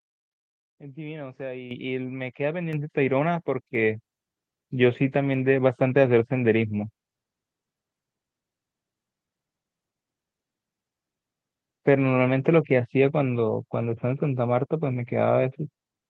Es divino, o sea, y, y me queda pendiente Tayrona porque yo sí también de bastante de hacer senderismo. Pero normalmente lo que hacía cuando, cuando estaba en Santa Marta, pues me quedaba a veces